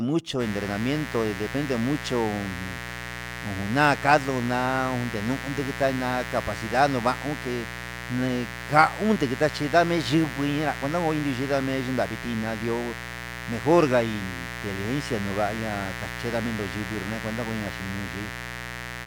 mucho netrenamiento depende mucho nuña kaduu na'a ndunde nuu kutana'a na capacidad no va'a unke ne'e unde ndita chí ndame yungue onda uhí ndunda me'e, nami tiná ihó mejor ngai inteligencia nuu vaya'a kachenda ndingu yungu ndene cuenta nachi nduyii